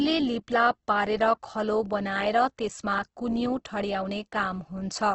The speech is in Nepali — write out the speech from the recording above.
लिपलाप पारेर खलो बनाएर त्यसमा कुन्यु ठड्याउने काम हुन्छ।